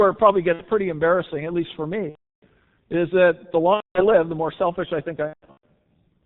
where it probably gets pretty embarrassing, at least for me, is that the longer live, the more selfish I think I am.